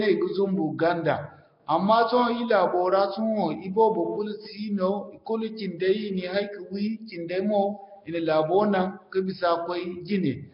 i ga zumbu ganda. Amma sohõ ir laabo ra sohõ iboobo kulu si no, ikulu cinday i ni hay ka wi, cinday mo i na laabo naŋ, ka bisa ka'koy jine.